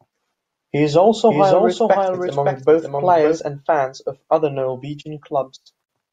He is also highly respected among both players and fans of other Norwegian clubs.